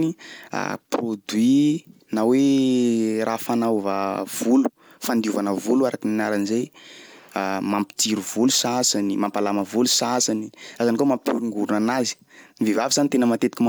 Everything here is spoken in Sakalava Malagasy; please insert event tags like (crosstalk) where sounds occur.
(hesitation) produit na hoe (hesitation) raha fanaova volo, fandiovana volo araky ny anarany zay: (hesitation) mampitiry volo sasany, mampalama volo sasany, sasany koa mampihoringorina anazy. Ny vehivavy zany tena matetika